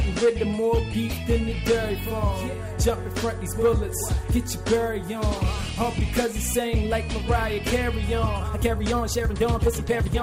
rid of more beef than the dairy farm. Jump in front these bullets, get your berry on. All because he sang like Mariah carry on. I carry on, Sharon Dawn, pissing Perry on.